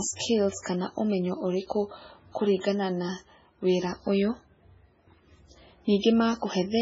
skills kana ũmenyo ũrĩkũ kũringana na wĩra ũyũ, ningĩ magakũhe